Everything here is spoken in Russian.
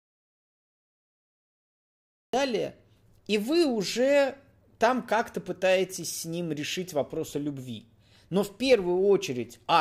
социальному далее, и вы уже там как-то пытаетесь с ним решить вопросы любви. Но в первую очередь, а,